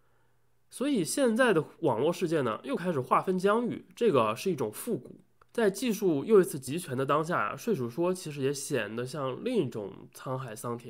所以现在的网络世界呢，又开始划分疆域，这个是一种复古。在技术又一次集权的当下呀，睡鼠说其实也显得像另一种沧海桑田。